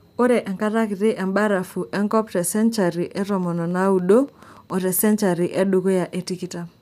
Ore enkata kiti embarafu enkop tesencari e tomon onaaudo otesenchari edukuya etikitam .